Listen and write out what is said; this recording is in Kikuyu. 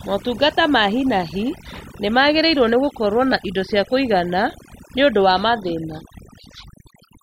Motungata ma hi na hi nĩmagĩrĩirwo nĩ gũkorwo na indo cia kũigana nĩũndu wa mathina